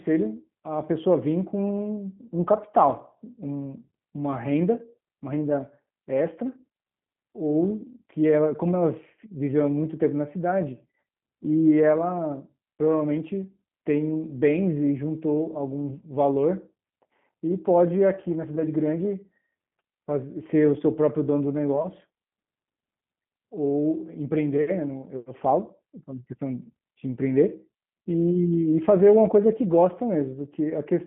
aconselho a pessoa vir com um capital, um- uma renda, uma renda extra, ou que ela, como ela viveu há muito tempo na cidade, e ela provavelmente tem um- bens e juntou algum valor e pode aqui na cidade grande faz- ser o seu próprio dono do negócio ou empreender, né? no- Eu falo, eu falo questão de empreender e, e fazer alguma coisa que gosta mesmo, porque a